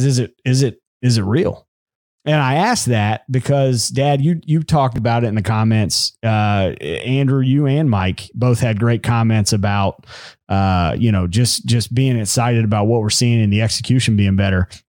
is it is it is it real? And I asked that because Dad, you you talked about it in the comments. Uh, Andrew, you and Mike both had great comments about uh, you know just just being excited about what we're seeing and the execution being better.